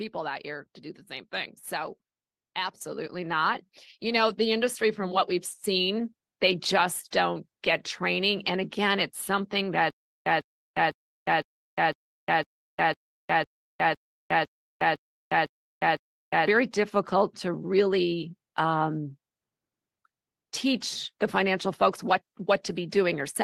people that year to do the same thing. So, absolutely not. You know, the industry, from what we've seen, they just don't get training. And again, it's something that's very difficult to really um, teach the financial folks what what to be doing or